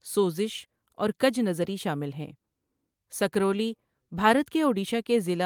سوزش اور کَج نَظری شامل ہیں سکرولی، بھارت کے اوڈیشہ کے ضلع